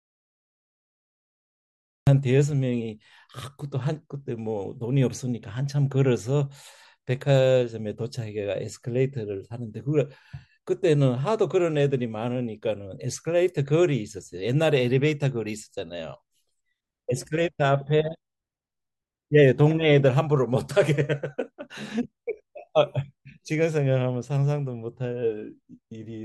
한 대여섯 명이 아, 그것도 한 그때 뭐 돈이 없으니까 한참 걸어서 백화점에 도착해가 에스컬레이터를 타는데 그걸 그때는 하도 그런 애들이 많으니까는 에스컬레이터 거리 있었어요. 옛날에 엘리베이터 거리 있었잖아요. 에스컬레이터 앞에 예, 동네 애들 함부로 못 타게. 아, 지금 생각하면 상상도 못할